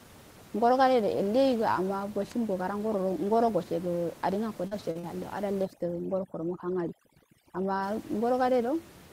ngorogadedo əlle yigə ama balshimgo ga ra ngoorodo goshegə adin